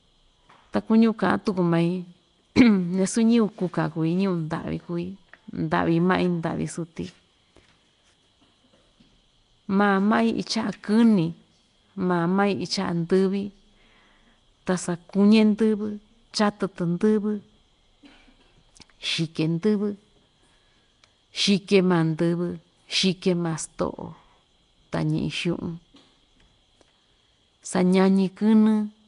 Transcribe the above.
Ta kuñu ka'an tuku mai ñasuu ñɨvɨ kuka kui ñɨvɨ nda'vi kui nda'vi ma'i nda'vi suti, maa ma'i icha'a kɨni maa ma'i icha'a ndɨvi ta sakuñe ndɨvɨ, chatɨ‑tɨ ndɨ́vɨ xike ndɨ́vɨ, xike maa ndɨvɨ xike maa sto'o ta ñi'i xu'un saña‑ñi kɨnɨ,